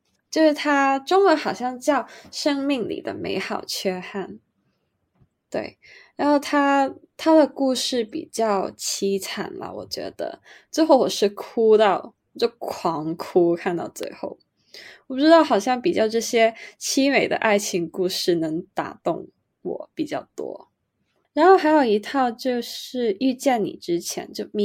就是它中文好像叫“生命里的美好缺憾”，对。然后他他的故事比较凄惨了，我觉得最后我是哭到就狂哭，看到最后，我不知道好像比较这些凄美的爱情故事能打动我比较多。然后还有一套就是遇见你之前，就 Me